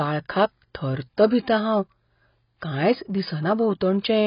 काळखाक थर्त भितां हांव, कांयच दिसना भोंवतणचें!